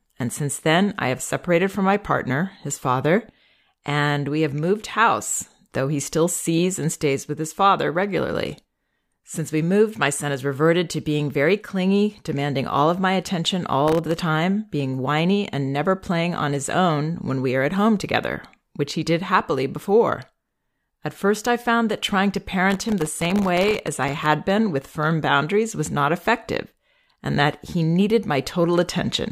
and since then, I have separated from my partner, his father, and we have moved house, though he still sees and stays with his father regularly. Since we moved, my son has reverted to being very clingy, demanding all of my attention all of the time, being whiny, and never playing on his own when we are at home together, which he did happily before. At first, I found that trying to parent him the same way as I had been with firm boundaries was not effective, and that he needed my total attention.